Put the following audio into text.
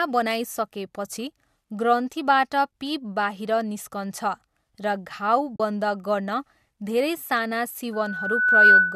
बनाइसकेपछि, ग्रन्थीबाट पिप बाहिर निस्कन्छ, र घाउ बन्द गर्न धेरै साना सिवनहरू प्रयोग